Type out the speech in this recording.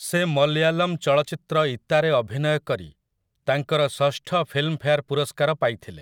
ସେ ମଲୟାଲମ୍ ଚଳଚ୍ଚିତ୍ର 'ଇତା'ରେ ଅଭିନୟ କରି ତାଙ୍କର ଷଷ୍ଠ ଫିଲ୍ମଫେୟାର୍ ପୁରସ୍କାର ପାଇଥିଲେ ।